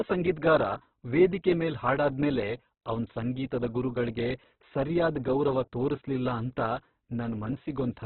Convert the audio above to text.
ಸಂಗೀತ್ಗಾರ ವೇದಿಕೆ ಮೇಲ್ ಹಾಡಾದ್ಮೇಲೆ ಅವ್ನ್ ಸಂಗೀತದ ಗುರುಗಳ್ಗೆ ಸರ್ಯಾದ್ ಗೌರವ ತೋರ್ಸ್ಲಿಲ್ಲ ಅಂತ ನನ್ ಮನ್ಸಿಗೊಂಥರ